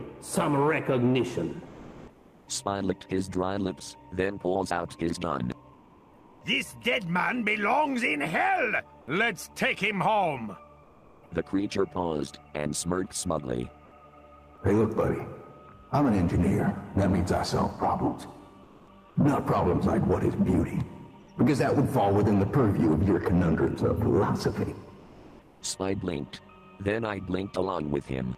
some recognition. Spy licked his dry lips, then pulls out his gun. This dead man belongs in hell! Let's take him home! The creature paused and smirked smugly. Hey, look, buddy. I'm an engineer. That means I solve problems. Not problems like what is beauty, because that would fall within the purview of your conundrums of philosophy. Spy blinked. Then I blinked along with him.